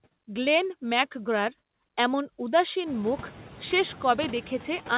Glenn ম্যাকগ্রার, এমন উদাসীন মুখ, শেষ কবে দেখেছে